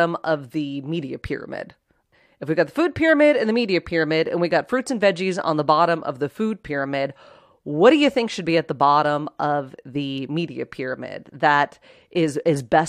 of the media pyramid? If we got the food pyramid and the media pyramid, and we got fruits and veggies on the bottom of the food pyramid, what do you think should be at the bottom of the media pyramid that is is best